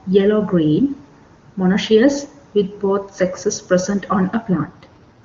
yellow-green, monoecious with both sexes present on a plant.